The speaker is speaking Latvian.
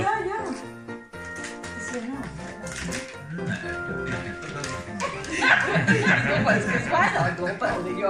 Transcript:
jā, jā. Domāju, ka es vairāk to pelnīju, jo